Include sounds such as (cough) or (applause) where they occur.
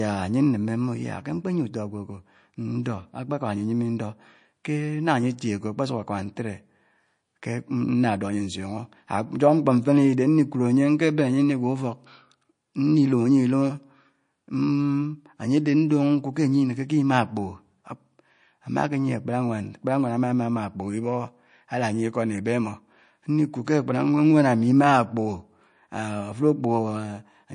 iyáh! Ányè ámèmmè ámi mbè iyáh kè mmkpè nié utó ágwò akó ndó ákpè kàp nyinymè indó kè ná ányè átiè ákò ákpèsuk ákámá ntèaè kè nnå dó ányè nsiònhò. Áyòhò mkpó mfén ádidè ndi k'ud ányè nkè bèn ányè ndigwó ufòk ndi lòmò ányè idòmò (hesitation) ányè dè nlòngò nkud ányè di kè ányè idèkèkè imá ákpògò ámá ákè niè ákpárá wàn ákpárá wàn ámá mà mà ákpògò, ibòhò álá ne ikò né ébè ámò. Ndí k'ud ké ákpárá wàn ámi imàghà ákpògò. Áfudò ákpògò